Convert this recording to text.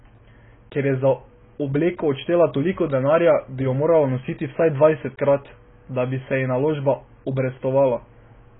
Ker je za obleko odštela toliko denarja, bi jo morala nositi vsaj dvajsetkrat, da bi se ji naložba obrestovala.